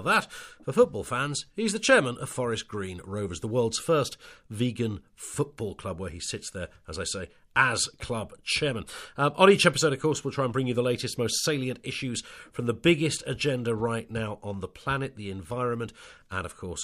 that, for football fans, he's the chairman of Forest Green Rovers, the world's first vegan football club, where he sits there, as I say, as club chairman. Um, on each episode, of course, we'll try and bring you the latest, most salient issues from the biggest agenda right now on the planet, the environment, and of course,